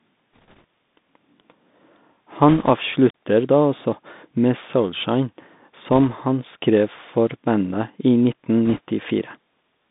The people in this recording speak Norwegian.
Han avslutter da også med "Soulshine", som han skrev for bandet i 1994.